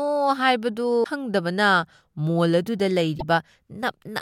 ꯍꯥꯏꯕꯗꯨ ꯈꯪꯗꯕꯅ ꯃꯣꯜ ꯑꯗꯨꯗ ꯂꯩꯔꯤꯕ ꯅꯞꯅꯞ